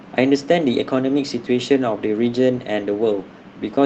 I understand the economic situation of the region and the world because